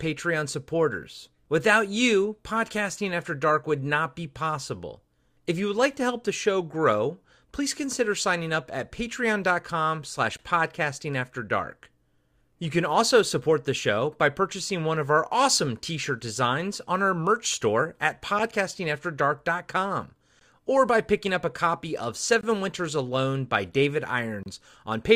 Patreon supporters. Without you, podcasting after dark would not be possible. If you would like to help the show grow, please consider signing up at patreon.com slash podcasting after dark. You can also support the show by purchasing one of our awesome t-shirt designs on our merch store at podcastingafterdark.com or by picking up a copy of Seven Winters Alone by David Irons on